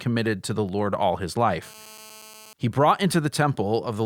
committed to the Lord all his life. He brought into the temple of the